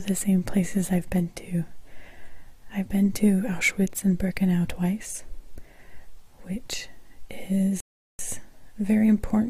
the same places I've been to. I've been to Auschwitz and Birkenau twice, which is a very important,